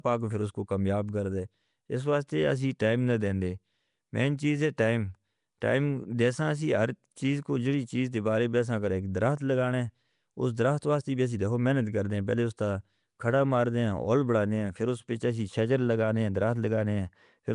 پاک پھر اس کو کامیاب کرتے ہیں۔ اس واسطے ہم ٹائم نہ دیتے ہیں، مین چیز ہے ٹائم۔ ٹائم جیسا ہم ساری چیز کو جوڑی چیز دی بارے بیٹھیں۔ درخت لگانا ہے، اس درخت واسطے بھی بسید ہو محنت کرتے ہیں۔ پہلے اس تا کھڑا ماردیں، اول بڑھاتے ہیں، پھر اس پہ چاہی شجر لگاتے ہیں، درخت لگاتے ہیں، پھر